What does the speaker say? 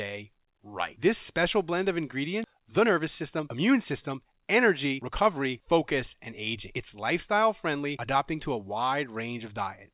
day right. This special blend of ingredients the nervous system, immune system, energy, recovery, focus, and aging. It's lifestyle friendly, adapting to a wide range of diets.